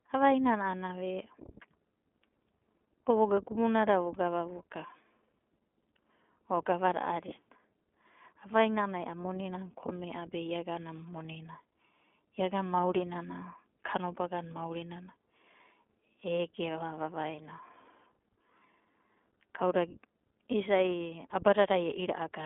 Avainana ana veo, o vo gana gubunada vo gava voka o gavad a'adina, avanana ana monina komea gaga'a be ia'a monina. Iaga maurinana kanobagana maorinana egena vavaina kauda isai abadade e ira'a